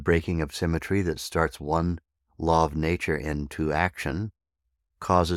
breaking of symmetry that starts one law of nature into action causes